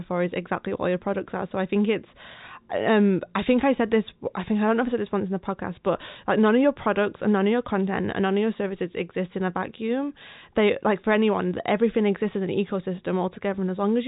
for is exactly what all your products are. So I think it's um I think I said this I think I don't know if I said this once in the podcast, but like none of your products and none of your content and none of your services exist in a vacuum. They like for anyone, everything exists as an ecosystem altogether. And as long as